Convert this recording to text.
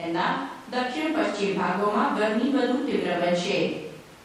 દક્ષિણ પશ્ચિમ ભાગોમાં ગરમી વધુ તીવ્ર બનશે